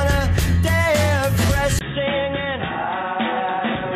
a day of pressing and I